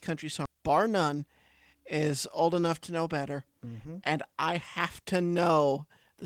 country songs, bar none, is old enough to know better. Mm-hmm. And I have to know the